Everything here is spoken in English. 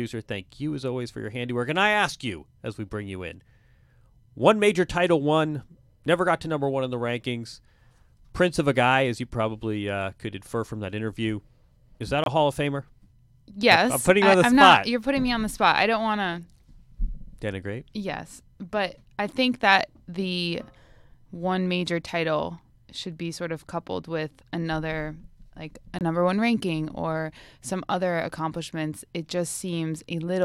producer. Thank you, as always, for your handiwork. And I ask you, as we bring you in, one major title won, never got to number one in the rankings. Prince of a guy, as you probably uh, could infer from that interview. Is that Hall of Famer? Yes. I'm putting you on the I, spot. Not, you're putting me on the spot. I don't want to denigrate. Yes, but I think that the one major title should be sort of coupled with another like a number one ranking or some other accomplishments, it just seems a little